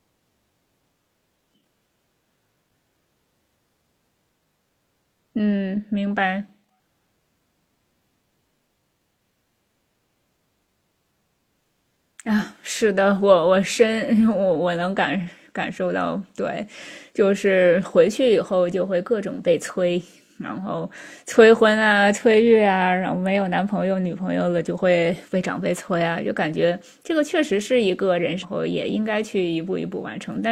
嗯，明白。啊，是的，我我深 我我能感感受到，对，就是回去以后就会各种被催，然后催婚啊、催育啊，然后没有男朋友、女朋友了就会被长辈催啊，就感觉这个确实是一个人后也应该去一步一步完成，但